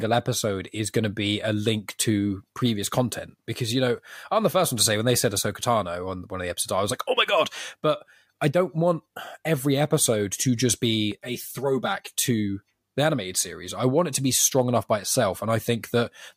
episode is going to be a link to previous content because you know I'm the first one to say when they said Ahsoka Tano on one of the episodes I was like oh my god but I don't want every episode to just be a throwback to the animated series. I want it to be strong enough by itself. And I think that